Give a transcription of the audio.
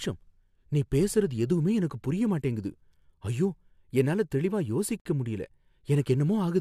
நிமிஷம் நீ பேசுறது எதுவுமே எனக்கு புரிய மாட்டேங்குது, ஐயோ என்னால தெளிவா யோசிக்க முடியல எனக்கு என்னமோ ஆகுது?